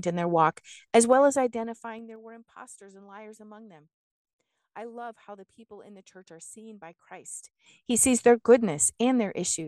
in their walk, as well as identifying there were impostors and liars among them. I love how the people in the church are seen by Christ. He sees their goodness and their issues.